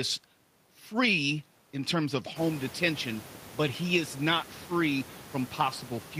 is free in terms of home detention, but he is not free from possible